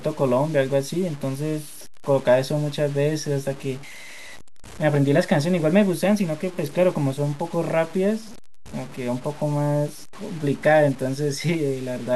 Colombia, algo así. Entonces colocaba eso muchas veces hasta que me aprendí las canciones, igual me gustan, sino que pues claro, como son un poco rápidas, como que un poco más complicada, entonces sí, la